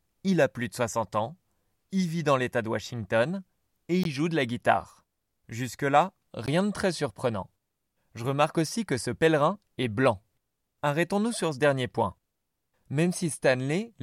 il a plus de 60 ans, il vit dans l'État de Washington, et il joue de la guitare. Jusque-là, rien de très surprenant. Je remarque aussi que ce pèlerin est blanc. Arrêtons-nous sur ce dernier point. Même si Stanley,